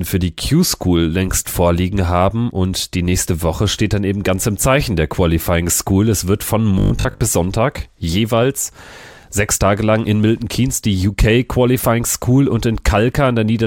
für die Q-School längst vorliegen haben und die nächste Woche steht dann eben ganz im Zeichen der Qualifying School. Es wird von Montag bis Sonntag jeweils sechs Tage lang in Milton Keynes die UK Qualifying School und in Kalka an der